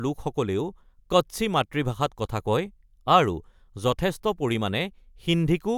লোকসকলেও কচ্ছি মাতৃভাষাত কথা কয়, আৰু যথেষ্ট পৰিমাণে সিন্ধিকো